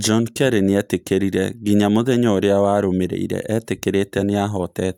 John Kerry nĩ eetĩkĩrire nginya mũthenya ũrĩa warũmĩrĩire etĩkĩrĩke niahotetwo.